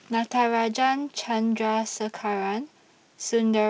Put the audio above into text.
Natarajan Chandrasekaran Sundaresh